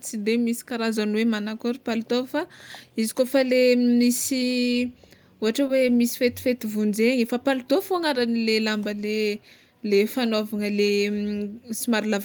tsy de misy karazagny hoe manankôry palitô fa izy kôfa le misy ôhatra hoe misy fetifety vonjegny efa palitô fôgna arahan'ny lemba le fagnaovana le somary